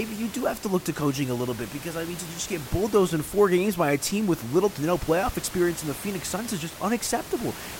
maybe you do have to look to coaching a little bit because I mean, to just get bulldozed in four games by a team with little to no playoff experience in the Phoenix Suns is just unacceptable.